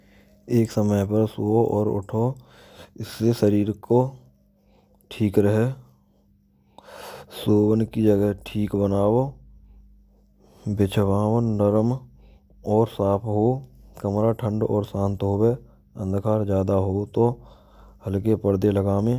Ek samay pr sou aur utho. Islie shareer ko theek rahe. Sovan kee jagah theek banavo. Bichhaavan naram aur saaf ho. Kaamara thand aur shaant hove. Andhakaar jyaada hove to halke parade lagamei.